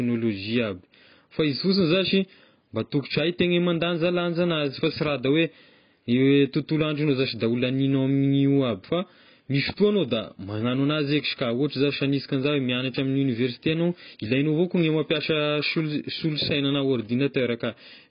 teknôlozia aby, fa izy fosigny zashy mba tokotry haitegna mandanjalanja anazy fa sy raha da hoe tontolo andrognao zashy da ho lagnignao amin'io aby fa misy fotoa agnao da magnano anazy eky shy ka, ohatra zashy hagniansika aniza mianatra ame oniversite agnao, ilaignao avao koa ny mampiasa solo- solosaina na ordinateur ka,